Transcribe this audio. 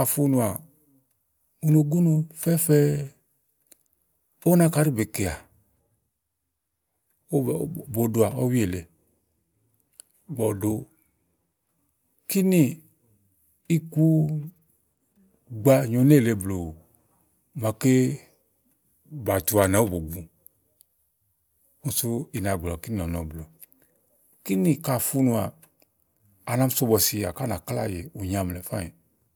ò funùàà u no gúnu fɛ́fɛɛ ówo náka ɛɖi bèe kèà ówó bo, bo ɖoà ɔ̀wì èle ka ò ɖo kínìì, ikugbàa nyòo nélèe blù màaké bàa tu anà ówó bòo gu. úni sú i na gblɔ̀ kínì nɔ̀nɔ blù. kínì ka ò funùà, à nà mi so bìsìà ká ànà kláà yè ù nyaàmlɛ fáà nyì.